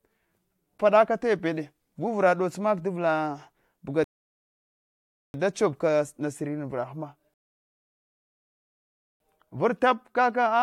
padaka taya pede guvraka dots maka davla baga da chepka siri avkghama vr tap kaka